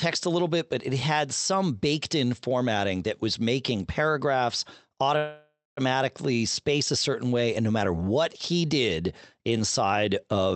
text a little bit, but it had some baked in formatting that was making paragraphs automatically space a certain way. And no matter what he did inside of